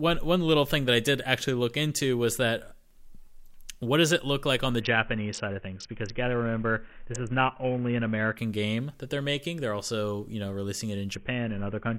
one one little thing that I did actually look into was that what does it look like on the Japanese side of things? Because you got to remember, this is not only an American game that they're making; they're also, you know, releasing it in Japan and other